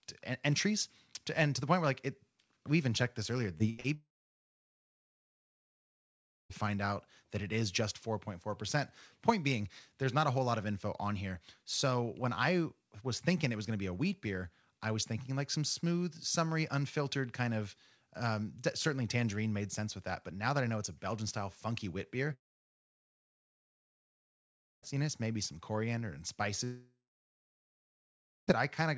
t- entries, and to the point where like it we even checked this earlier. The ABV find out that it is just 4.4%. Point being, there's not a whole lot of info on here. So when I was thinking it was going to be a wheat beer, I was thinking like some smooth, summery, unfiltered kind of. Um, certainly tangerine made sense with that, but now that I know it's a Belgian style funky wit beer, zestiness, maybe some coriander and spices, I kind of